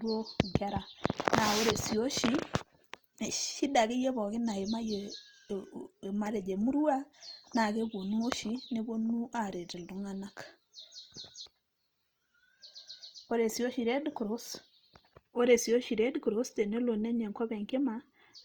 duoo nayieu inkera. Naa ore si oshi ,shida akeyie pookin naimayie matejo emurua naa kepuonu oshi neponu aret iltunganak. Ore sii oshi red cross tenelooshi nenya enkop enkima